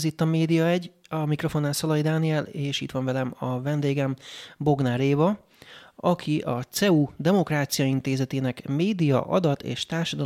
itt a Média 1, a mikrofonnál Szalai Dániel, és itt van velem a vendégem Bognár Éva, aki a CEU Demokrácia Intézetének Média, Adat és Társadalom